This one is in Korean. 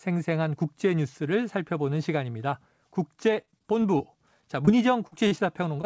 생생한 국제 뉴스를 살펴보는 시간입니다. 국제 본부. 자, 문희정 국제시사평론가